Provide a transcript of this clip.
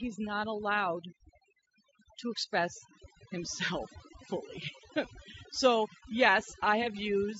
he's not allowed to express himself fully. so, yes, I have used